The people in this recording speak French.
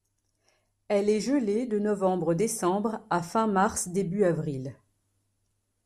Elle est gelée de novembre - décembre à fin mars - début avril.